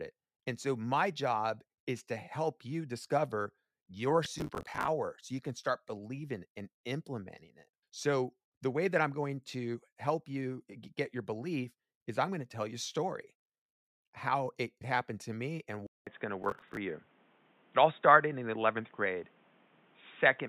it. And so my job is to help you discover your superpower so you can start believing and implementing it. So, the way that I'm going to help you get your belief is I'm going to tell you a story, how it happened to me and why it's going to work for you. It all started in the 11th grade, second